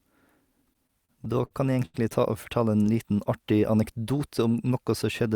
Da kan jeg egentlig ta og fortelle en liten, artig anekdote om noe som skjedde